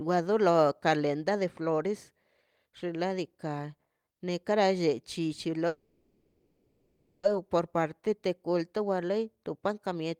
kalenda de flores te kara llichi te pr parte de wolto wa lei toka ta mieti